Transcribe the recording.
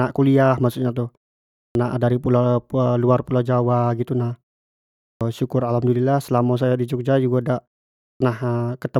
anak kuliah maskud nyo tu, anak-anak dari luar pulau jawa gitu kan, syukur alhamdulillah selamo sayodi jogja dak pernah-dak pernah ketemu